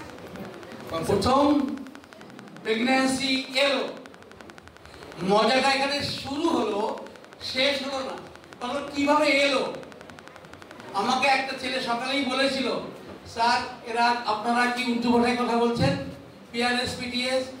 প্রথম প্রেগনেন্সি এলো মজাটা এখানে শুরু হলো শেষ হলো না তখন কিভাবে এলো আমাকে একটা ছেলে সকালেই বলেছিল স্যার এরা আপনারা কি উর্দু ভাষায় কথা বলছেন পিআরএস পিটিএস